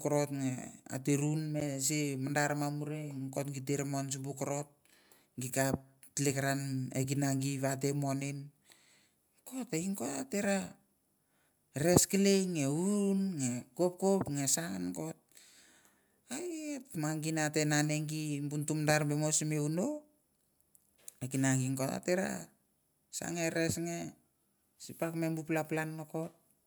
korot ne ate un me se madar manure nokot git te ra mon simbu korot, gi kap tlekiran e kina ngi ive ate mon en. Nokot e i nokot ate ra res kelei nge nge un, nge kopkop nge sa nokot a- i- e tama gi ne ate nane gi bu ntu madar mo sim vono, e kina gi nokot ate ra sa nge res nge sipak me bu palapalan nokot.